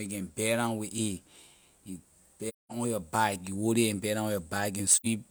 you can bend down with a you bend down on your back you hold it and bend down on your back and sweep